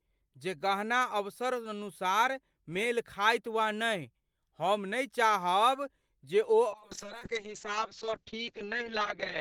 जे गहना अवसर अनुसार मेल खायत वा नहि। हम नहि चाहब जे ओ अवसरक हिसाबसँ ठीक नहि लागय